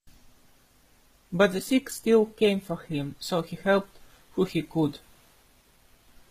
But the sick still came for him so he helped who he could.